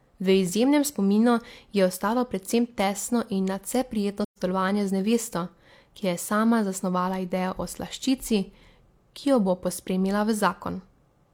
V izjemnem spominu ji je ostalo predvsem tesno in nadvse prijetno sodelovanje z nevesto, ki je sama zasnovala idejo o slaščici, ki jo bo pospremila v zakon.